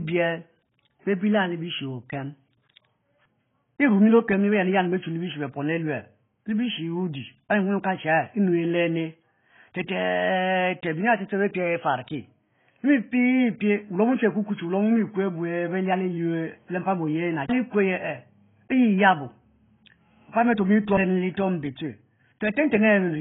biel, bebiela le bishi okem be yaniyi echu befom leluel le bishi adi ayi nkalo che enu lene te le e e biyin abia bi pie bifaki, bi mi piepie wulom wuche kuku abu wokue abu belalilie le mpam oye li kue aye eyi yabo, apami a tuom yi wa litoh mbo lue te te nten enu ni